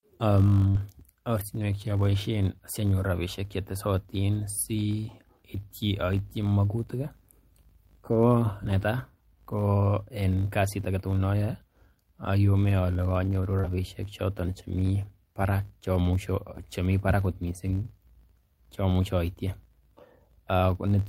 Ortinwek che aboishen asianyor rabishek che tesotin asioityi magutik ko netai ko en kasit age tugul ne oyoe oyome oger ole konyor rabishek choto chemi barak kot mising, che amuche oityi. Ko niton